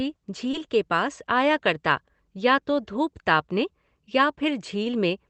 झील के पास आया करता, या तो धूप तापने या फिर झील में